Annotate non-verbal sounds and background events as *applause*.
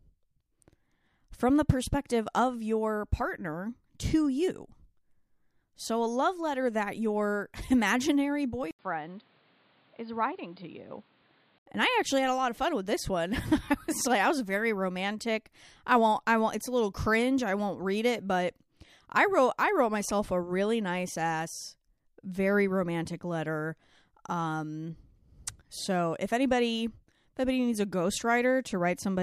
from the perspective of your partner to you. So, a love letter that your *laughs* imaginary boyfriend is writing to you. And I actually had a lot of fun with this one. *laughs* I was like, I was very romantic. I won't, I won't, it's a little cringe. I won't read it, but I wrote, I wrote myself a really nice ass, very romantic letter. Um, so if anybody if anybody needs a ghostwriter to write somebody